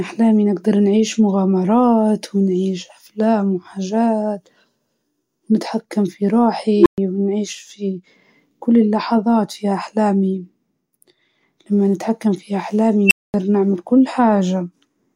تخيل كل ليلة نعيش حلم مثالي، نمشي لمكانات نبي نزورها بحر، جبال، حاجات ما تقدروش في الواقع يعني تمشي لها، أحلام الآخرين ليش نتدخل في حياتهم؟ خلي كل واحد